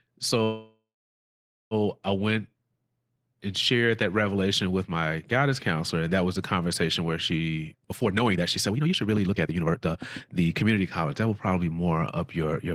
So I went and shared that revelation with my guidance counselor, and that was the conversation where she before knowing that, she said, "Well, you know, you should really look at the university, the the community college. That will probably be more up your your